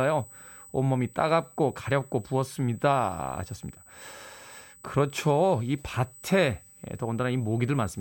몰라요. 온몸이 따갑고 가렵고 부었습니다 하셨습니다. 그렇죠. 이 밭에 더군다나 이 모기들 많습니다.